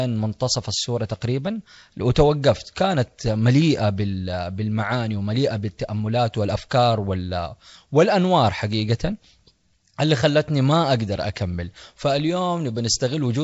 منتصف السوره تقريبا وتوقفت كانت مليئه بالمعاني ومليئه بالتاملات والافكار والانوار حقيقه اللي خلتني ما اقدر اكمل فاليوم نبي نستغل